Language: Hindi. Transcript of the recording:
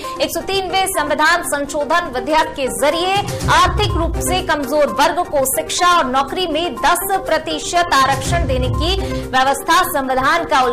एक संविधान संशोधन विधेयक के जरिए आर्थिक रूप से कमजोर वर्ग को शिक्षा और नौकरी में दस प्रतिशत आरक्षण आरक्षण देने की व्यवस्था संविधान का